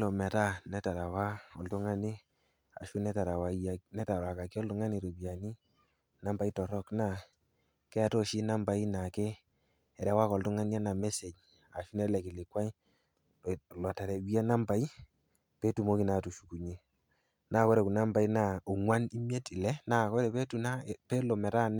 metaa eterewa oltung'ani ashu neterewakaki oltung'ani iropiani torok naa keatai oshi inampai naake erewaki oltung'ani ena mesej ashu naa ele kilikwai, loterewaika inambaii pee etumoki naa atushukunye. Naa ore kuna ambai naa ong'wan imiet ile, naa ore peelo naa metaa